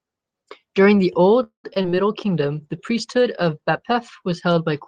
During the Old and Middle Kingdom the priesthood of Bapef was held by